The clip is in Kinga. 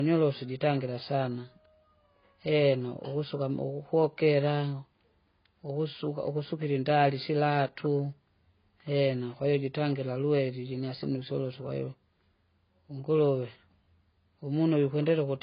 nyorosu jitangira sana eena! ukusuka mu- ukukokera, ukusuka ukukira indali silatu, ena kwahiyo jitangire lweri jinyasinuso luso kwahiyo. Unguruwe, umunu wikwendelea ukute-